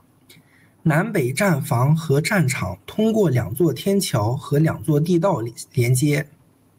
南北站房和站场通过两座天桥和两座地道连接。